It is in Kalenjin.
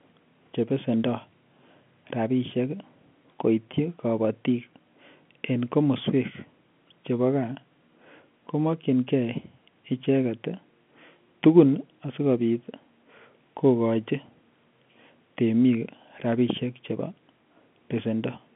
Che besendo rabisiek koityi kabatik en komoswek chebo gaa ko mokyingei icheget tugun asikobit kogochi temik rabisiek chebo besendo